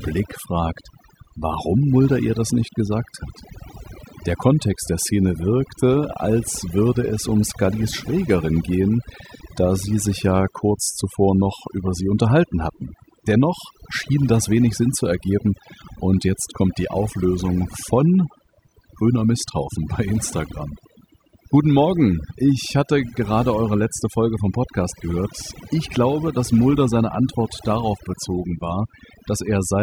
Blick fragt, warum Mulder ihr das nicht gesagt hat. Der Kontext der Szene wirkte, als würde es um Scullys Schwägerin gehen, da sie sich ja kurz zuvor noch über sie unterhalten hatten. Dennoch schien das wenig Sinn zu ergeben und jetzt kommt die Auflösung von Grüner Misthaufen bei Instagram. Guten Morgen. Ich hatte gerade eure letzte Folge vom Podcast gehört. Ich glaube, dass Mulder seine Antwort darauf bezogen war, dass er seit